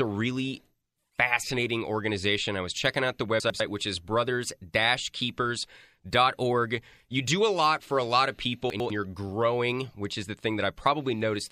a really fascinating organization. I was checking out the website, which is brothers keepers.org. You do a lot for a lot of people and you're growing, which is the thing that I probably noticed